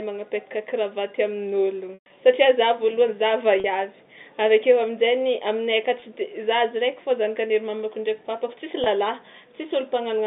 magnapetaka kravaty amin'ôlo satria za voalohany za vaiavy avy akeo amin-jainy aminay aka tsy de za za raiky fao zanakan'ery mamako ndraiky papako tsisy lalahy, tsisy ôlo mpagnanognano